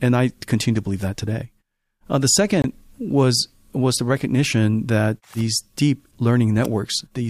And I continue to believe that today. Uh, the second was was the recognition that these deep learning networks, these